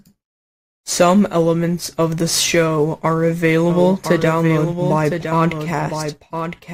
Some elements of the show are available to download by podcast.